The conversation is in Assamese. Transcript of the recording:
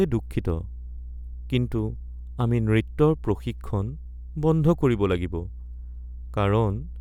দুঃখিত কিন্তু আমি নৃত্যৰ প্ৰশিক্ষণ বন্ধ কৰিব লাগিব কাৰণ